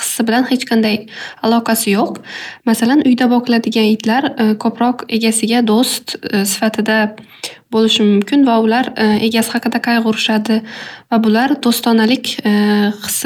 hissi bilan hech qanday aloqasi yo'q. Masalan uyda boqiladigan itlar ko'proq egasiga do'st sifatida bo'lishi mumkin va ular egasi haqida qayg'urishadi va bular do'stonalik hissi